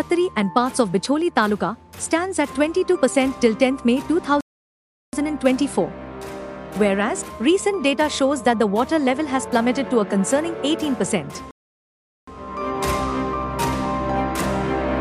Satari and parts of Bicholi Taluka, stands at 22% till 10th May 2024. Whereas recent data shows that the water level has plummeted to a concerning 18%.